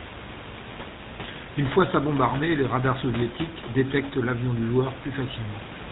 Une fois sa bombe armée, les radars soviétiques détecte l'avion du joueur plus facilement.